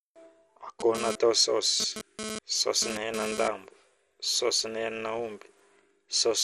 akôho natao saosy, saosyn henandambo, saosyn henaomby, saosyn